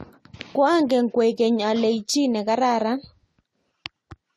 koangen kwekeny ale ichi chii ne kararan